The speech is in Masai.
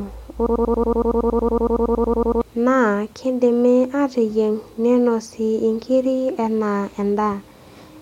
naa keidimi ateyieng' neinosi inkiri anaa endaa.